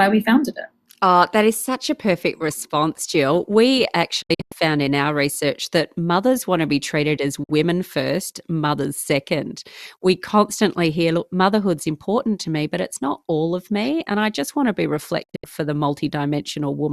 why we founded it. Oh, that is such a perfect response, Jill. We actually have found in our research that mothers want to be treated as women first, mothers second. We constantly hear, look, motherhood's important to me, but it's not all of me. And I just want to be reflected for the multidimensional woman